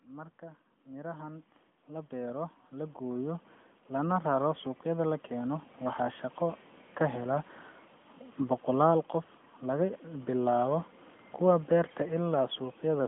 Marka midhahan la beero, la gooyo, lana rarro suuqyada la keeno, waxaa shaqo ka hela boqolaal qof laga bilaabo kuwa beerta ilaa suuqyada